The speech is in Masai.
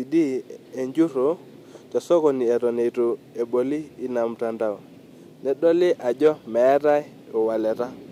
enjurro tesokoni eton eitu eboli ina mtandao, nedoili ajo meetae iwaleta.